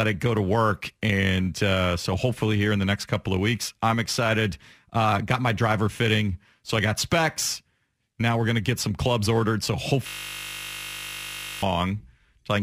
it go to work. And uh, so hopefully here in the next couple of weeks, I'm excited. Uh, got my driver fitting. So I got specs. Now we're going to get some clubs ordered, so hopefully long so I can